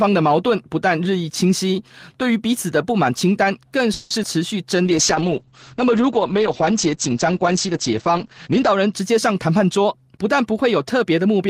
方的矛盾不但日益清晰，对于彼此的不满清单更是持续增列项目。那么，如果没有缓解紧张关系的解方，领导人直接上谈判桌，不但不会有特别的目